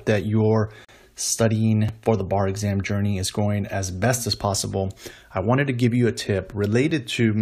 that your studying for the bar exam journey is going as best as possible. I wanted to give you a tip related to